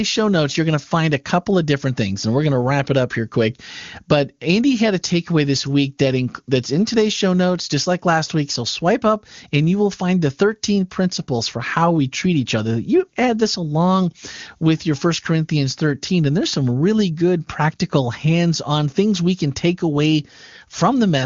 show notes, you're going to find a couple of different things, and we're going to wrap it up here quick. But Andy had a takeaway this week that in, that's in today's show notes, just like last week. So swipe up, and you will find the 13 principles for how we treat each other. You add this along with your First Corinthians 13, and there's some really good practical hands on things we can take away from the